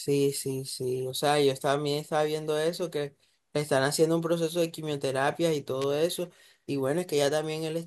Sí, sí, sí. O sea, yo también estaba viendo eso, que le están haciendo un proceso de quimioterapia y todo eso. Y bueno, es que ya también él